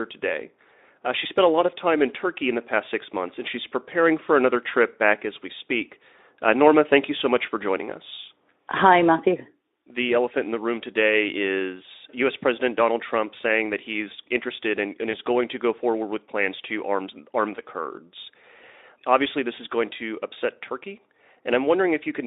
today. Uh, she spent a lot of time in Turkey in the past six months, and she's preparing for another trip back as we speak. Uh, Norma, thank you so much for joining us. Hi, Matthew. The elephant in the room today is U.S. President Donald Trump saying that he's interested in, and is going to go forward with plans to arms arm the Kurds. Obviously, this is going to upset Turkey. And I'm wondering if you can